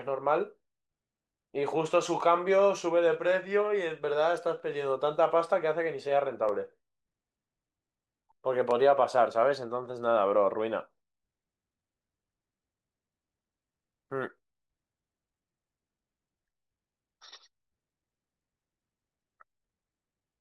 es normal. Y justo su cambio sube de precio y en verdad estás perdiendo tanta pasta que hace que ni sea rentable. Porque podría pasar, ¿sabes? Entonces, nada, bro, ruina. Mm.